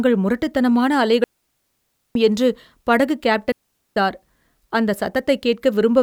நாங்கள் முரட்டுத்தனமான அலைகளில் என்று படகு கேப்டன் அறிவித்தார். அந்த சத்தத்தைக் கேட்க